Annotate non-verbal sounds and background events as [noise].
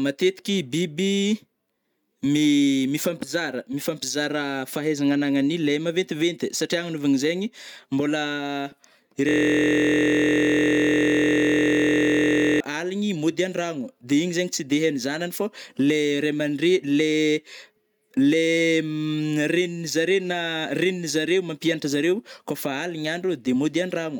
Matetiky biby mi- [hesitation] mifampizara-mifampizara fahaizagna anagnany lai maventiventy, satria anagnôvanzegny mbôla [hesitation] aligny môdy andragno, de igny zegny tsy de hainy zanany fô lai raimandre-lai-lai [hesitation] renignizare na renizare mampianatra zareo kô fa aligny ny andro de môdy andrano.